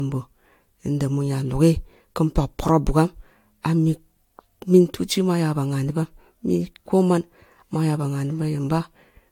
boh yanda mu nya logho kin pag pora bugham ami mintochi m aya ngha ni bam ko man mu aya ba ngha ni ba yamba